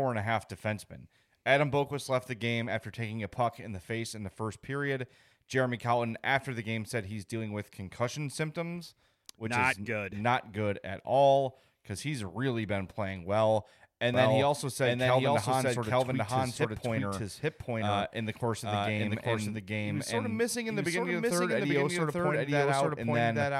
and a half defensemen. Adam Boqvist left the game after taking a puck in the face in the first period. Jeremy Colliton, after the game, said he's dealing with concussion symptoms, which not is good. not good at all because he's really been playing well. And then he also said Calvin de Haan sort of tweaked his hip pointer uh, in the course of the game, and he was sort of missing in the beginning of the third. Eddie O sort of pointed that out, and then